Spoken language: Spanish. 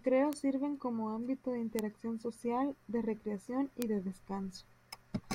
recreos sirven como ámbito de interacción social, de recreación, y de descanso.